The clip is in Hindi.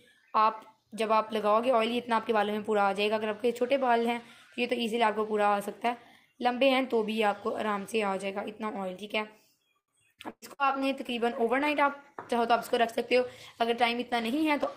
आप जब आप लगाओगे ऑयल इतना आपके बालों में पूरा आ जाएगा अगर आपके छोटे बाल हैं तो ये तो ईज़िली आपको पूरा आ सकता है लंबे हैं तो भी आपको आराम से आ जाएगा इतना ऑयल ठीक है अब इसको आपने तकरीबन ओवरनाइट आप चाहो तो आप इसको रख सकते हो अगर टाइम इतना नहीं है तो